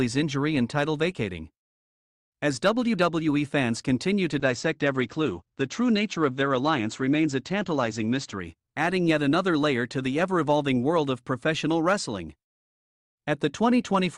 injury and title vacating. As WWE fans continue to dissect every clue, the true nature of their alliance remains a tantalizing mystery, adding yet another layer to the ever evolving world of professional wrestling. At the 2024